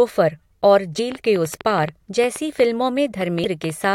loafer और झील के उस पार जैसी फिल्मों में धर्मेंद्र के